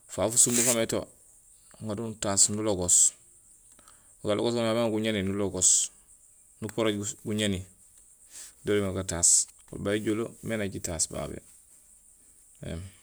fa fusumbo faamé to, nuŋado nutaas nulogos. Galogos go goomé aw béŋaar guñéni nulogos, nuporooj guñéni, do doomé gataas. Ēli babé éjoole mé najitaas babé éém.